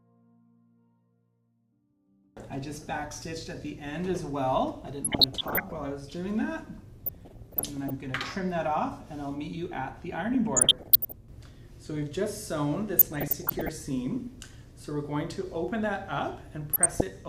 I just back stitched at the end as well. I didn't want to talk while I was doing that and then I'm gonna trim that off and I'll meet you at the ironing board. So we've just sewn this nice secure seam. So we're going to open that up and press it